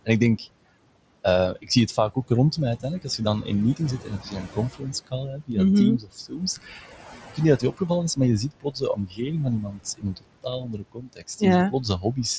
En ik denk, eh, ik zie het vaak ook rond mij uiteindelijk, als je dan in meeting zit en via een conference call, hè, via mhm. Teams of Zooms. Ik weet niet dat die opgevallen is, maar je ziet plots de omgeving van iemand in een totaal andere context. Je ziet plots de hobby's